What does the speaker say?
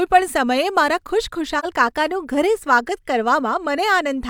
કોઈપણ સમયે મારા ખુશખુશાલ કાકાનું ઘરે સ્વાગત કરવામાં મને આનંદ